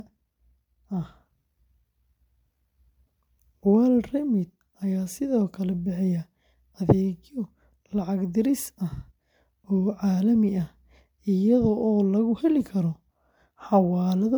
ah; WorldRemit ayaa sidoo kale bixiya adeegyo lacag diris ah oo caalami ah iyadoo lagu heli karo xawaalado,